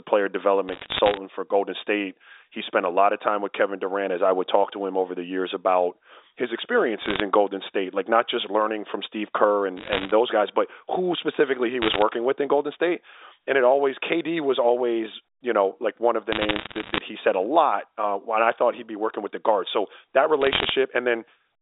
player development consultant for Golden State. He spent a lot of time with Kevin Durant as I would talk to him over the years about his experiences in Golden State, like not just learning from Steve Kerr and and those guys, but who specifically he was working with in Golden State. And it always KD was always you know, like one of the names that, that he said a lot uh, when I thought he'd be working with the guard. So that relationship, and then